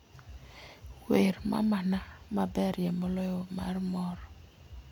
wer mamana maberie moloyo mar mor